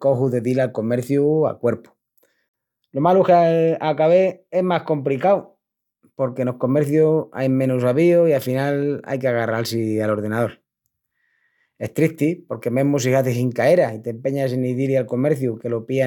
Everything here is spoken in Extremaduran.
descoju de dil al comerciu a cuerpu. Lo malu es que a ca ves es más compricau porque enos comercius ain menus avíus i afinal ai que agarral-si al ordenaol. Es tristi porque mesmu si hazis hincaera i t'empeñas en izí-li al comerciu qu lo pían